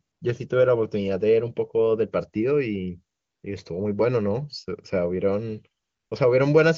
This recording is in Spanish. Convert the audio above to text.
yo sí tuve la oportunidad de ver un poco del partido y, y estuvo muy bueno, ¿no? Se- O sea, hubieron, o sea, hubieron buenas